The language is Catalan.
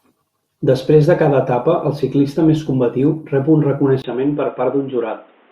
Després de cada etapa el ciclista més combatiu rep un reconeixement per part d'un jurat.